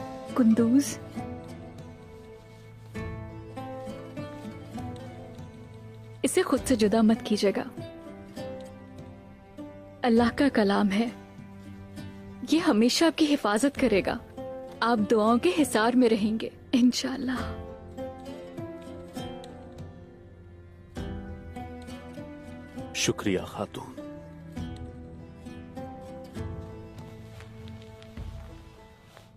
Kunduz इसे खुद से जुदा मत कीजिएगा अल्लाह का कलाम है ये हमेशा आपकी हिफाजत करेगा आप दुआओं के हिसार में रहेंगे इनशाला शुक्रिया खातून